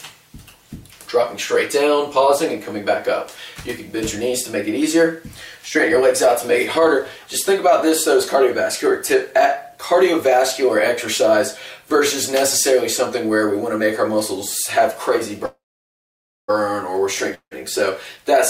dropping straight down, pausing, and coming back up. You can bend your knees to make it easier, straighten your legs out to make it harder. Just think about this though as cardiovascular tip cardiovascular exercise versus necessarily something where we want to make our muscles have crazy burn or we're strength training. So that's